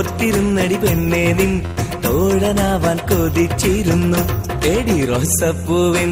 ഓർത്തിരുന്നടി പെണ്ണെ നിൻ തോഴനാവാൻ കൊതിച്ചിരുന്നു എടി